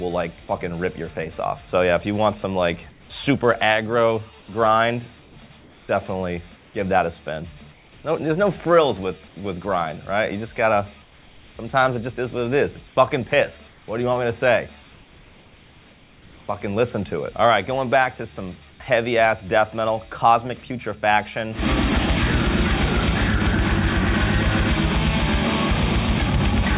will like fucking rip your face off. So yeah, if you want some like super aggro grind, definitely give that a spin. No, there's no frills with, with grind, right? You just gotta, sometimes it just is what it is. It's fucking pissed. What do you want me to say? Fucking listen to it. All right, going back to some heavy ass death metal, Cosmic Putrefaction.